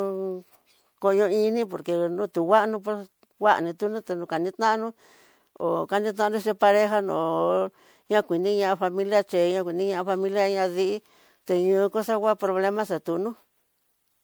koño ini por que detunguano, kuani tunru ta nokani tanró, ho kanitanró xhin pareja no ho nakuniña familia che nakuniña familia ña dii teñoo koxangua problema xatunó.